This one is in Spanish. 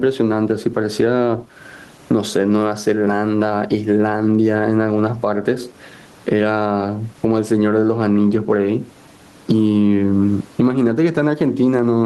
impresionante, así parecía, no sé, Nueva Zelanda, Islandia en algunas partes. Era como el Señor de los Anillos por ahí. Y mm, imagínate que está en Argentina, no,